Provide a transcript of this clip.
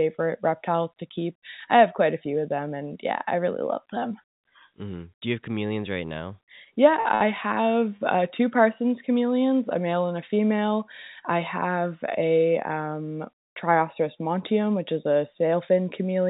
favorite reptiles to keep. I have quite a few of them, and yeah, I really love them. Mm-hmm. Do you have chameleons right now? Yeah, I have uh, two Parsons chameleons, a male and a female. I have a um, Trioceros montium, which is a sailfin chameleon.